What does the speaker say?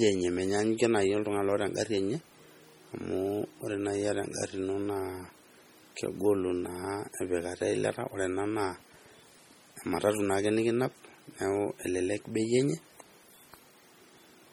enye menyanyikie naaji oltung'ani loota engarri enye amu ore naaji iyata engarri ino naa kegolu naa empikata eilata ore ena naa ematatu naake nikinap niaku elelek bei enye